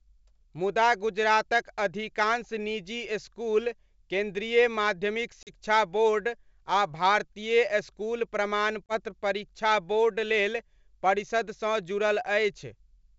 मुदा गुजरातक अधिकांश निजी स्कूल केन्द्रीय माध्यमिक शिक्षा बोर्ड आ भारतीय स्कूल प्रमाणपत्र परीक्षा बोर्ड लेल परिषदसँ जुड़ल अछि।